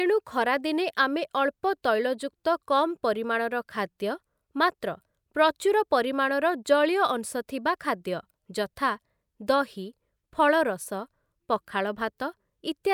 ତେଣୁ ଖରା ଦିନେ ଆମେ ଅଳ୍ପ ତୈଳଯୁକ୍ତ କମ୍‌ ପରିମାଣର ଖାଦ୍ୟ, ମାତ୍ର ପ୍ରଚୁର ପରିମାଣର ଜଳୀୟ ଅଂଶ ଥିବା ଖାଦ୍ୟ ଯଥା ଦହି, ଫଳରସ, ପଖାଳଭାତ, ଇତ୍ୟାଦି